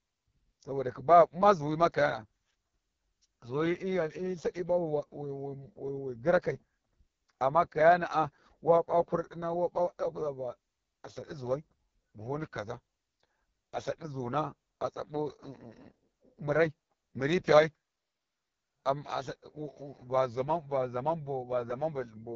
Saboda ba ba ʒuwi ma kayana'a, ʒuwi hyi wai wai wai wi gyirakai amma kayana'a wa p'a kurɗina wa p'a sai wa kuʒa va a lthaɗi ʒuwai buhuni kaʒa a lthaɗi ʒuna a sapu murai murai pawai.